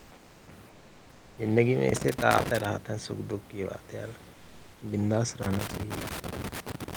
जिन्दगिमे ऐसेत आतय रहत हयं सुख दुख कि बात यार । विन्दास रहना चहिय